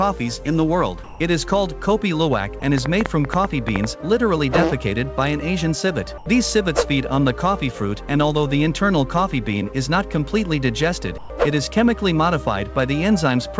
coffees in the world. It is called Kopi Luwak and is made from coffee beans literally defecated by an Asian civet. These civets feed on the coffee fruit and although the internal coffee bean is not completely digested, it is chemically modified by the enzymes